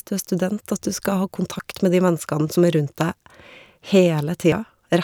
du er student at du skal ha kontakt med de menneskene som er rundt deg, hele tida,